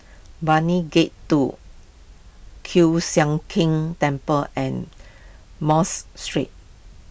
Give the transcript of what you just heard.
Brani Gate two Kiew Sian King Temple and Mos Street